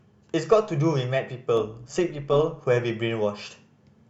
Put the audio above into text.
it's got to do with mad people sick people who have been brainwashed